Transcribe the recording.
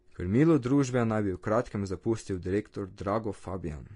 Krmilo družbe naj bi v kratkem zapustil direktor Drago Fabijan.